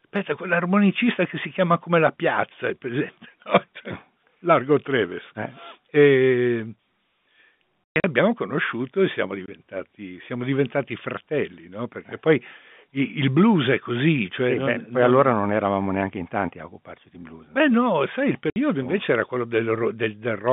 aspetta, quell'armonicista che si chiama come la piazza, è presente, no? cioè, Largo Treves. Eh. E, e l'abbiamo conosciuto e siamo diventati, siamo diventati fratelli, no? perché eh. poi il blues è così. Cioè sì, non, beh, poi non... allora non eravamo neanche in tanti a occuparci di blues. Beh no, sai, il periodo invece era quello del, del, del rock